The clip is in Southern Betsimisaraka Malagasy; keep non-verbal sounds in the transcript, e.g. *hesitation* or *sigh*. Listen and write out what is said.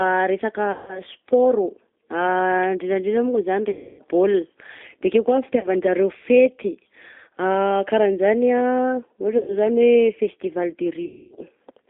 *hesitation* resaka sport oh, *hesitation* indrindraindra moa zany bôl, de akeo ko fitiavanjareo fety, *hesitation* karanjany ah ohatra zany hoe festival de